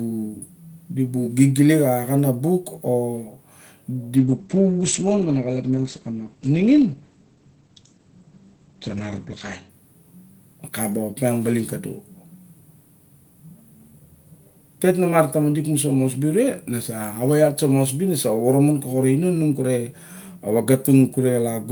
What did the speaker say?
di bu gigilemxa xan buk o di purus mon mana xalap miang sa kamap. Nixin osnarapla kain na ka opiang kado. Tet namara tamadin mu so mosbi urenesa awa iat so mosbi ne sa woworo mon kaxo ra ino inung kure vaga tung kure kala